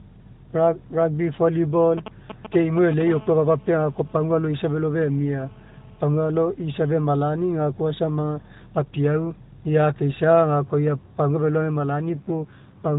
rugby volleyball ke imoi e'elei einopua fapapea gakoa pagua alo isa felo femia pagua alo isa femalani gakoa samagai papiau akeisa'a gakoa pagua alo fe agemalani puo